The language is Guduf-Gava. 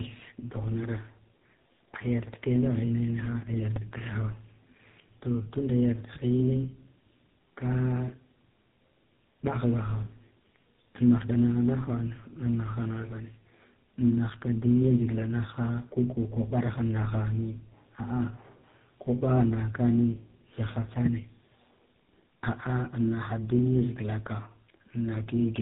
nash duhna ayardke nahine yardkela, to tunde yar da keyine ka ɗahgaha, nakhanaha nahha nahha nahaka, nahkada tethgla nahha ko koa koɓara nahkaha niha a'a koɓaha naka niya ha tshane cia naka dun lethgla naka